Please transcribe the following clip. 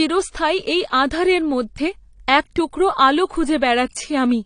চিরস্থায়ী এই আঁধারের মধ্যে এক টুকরো আলো খুঁজে বেড়াচ্ছি আমি।